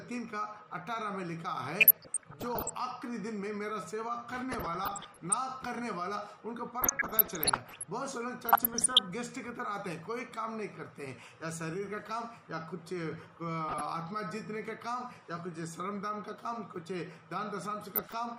तीन का अट्ठारह में लिखा है जो आखिरी दिन में मेरा सेवा करने वाला ना करने वाला उनको फर्क पता चलेगा बहुत से लोग चर्च में सिर्फ गेस्ट की तरह आते हैं कोई काम नहीं करते हैं या शरीर का काम या कुछ आत्मा जीतने का काम या कुछ श्रमदान का काम कुछ दान दशांश का काम